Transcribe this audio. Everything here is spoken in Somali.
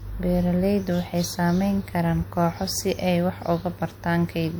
Beeraleydu waxay samayn karaan kooxo si ay wax uga bartaan